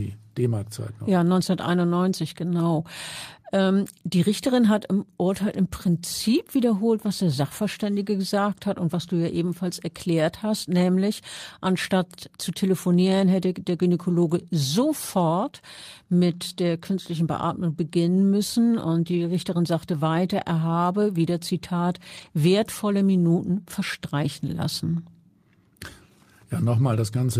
D-Mark-Zeit. Ja, 1991, genau. Ähm, die Richterin hat im Urteil im Prinzip wiederholt, was der Sachverständige gesagt hat und was du ja ebenfalls erklärt hast, nämlich anstatt zu telefonieren, hätte der Gynäkologe sofort mit der künstlichen Beatmung beginnen müssen. Und die Richterin sagte weiter, er habe, wieder Zitat, wertvolle Minuten verstreichen lassen. Ja, nochmal, das